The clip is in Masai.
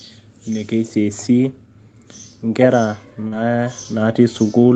ne KCSE. Nkerra naati sukuul